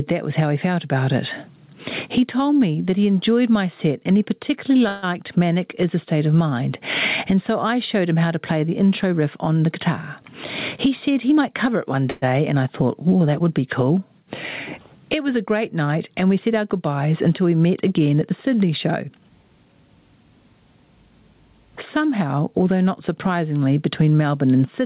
that was how he felt about it. He told me that he enjoyed my set and he particularly liked Manic as a State of Mind, and so I showed him how to play the intro riff on the guitar. He said he might cover it one day, and I thought, oh, that would be cool. It was a great night, and we said our goodbyes until we met again at the Sydney show. Somehow, although not surprisingly, between Melbourne and